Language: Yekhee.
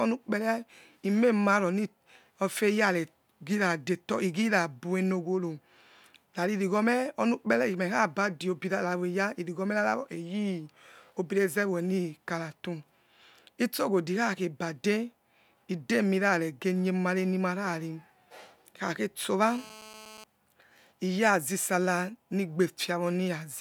onuk rere imemaroneferera rara giradetor igira buenoghoro rari iroghome onukpare mekhabedie ebirarowoya irighome rarawo eyi obirarawo eze wenikara tu itso ghode ikhakhebade idemi raredemare nirare ikhakheso wa iyazisella nigbefiawo nirazeh